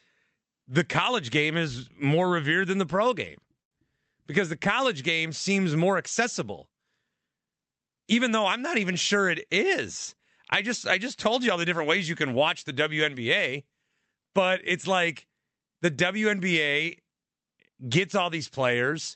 the college game is more revered than the pro game because the college game seems more accessible even though I'm not even sure it is. I just I just told you all the different ways you can watch the WNBA, but it's like the WNBA gets all these players.